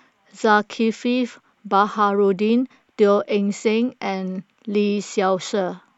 Zulkifli Baharudin Teo Eng Seng and Lee Seow Ser